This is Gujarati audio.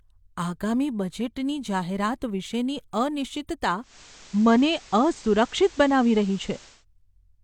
આગામી બજેટની જાહેરાત વિષેની અનિશ્ચિતતા મને અસુરક્ષિત બનાવી રહી છે.